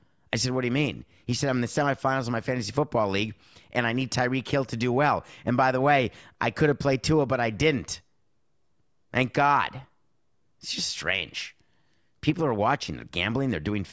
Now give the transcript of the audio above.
I said, What do you mean? He said, I'm in the semifinals of my fantasy football league, and I need Tyreek Hill to do well. And by the way, I could have played Tua, but I didn't. Thank God. It's just strange. People are watching, they're gambling, they're doing